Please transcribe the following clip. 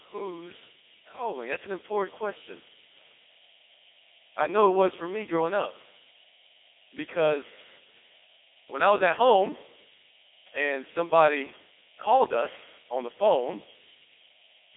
Who's calling? That's an important question. I know it was for me growing up because when I was at home and somebody called us on the phone,